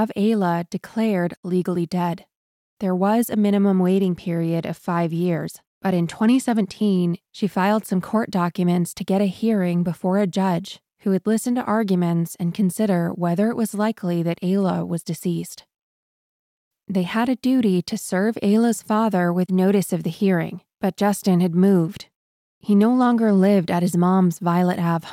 Ayla declared legally dead. There was a minimum waiting period of five years, but in 2017, she filed some court documents to get a hearing before a judge who would listen to arguments and consider whether it was likely that Ayla was deceased. They had a duty to serve Ayla's father with notice of the hearing, but Justin had moved. He no longer lived at his mom's Violet Ave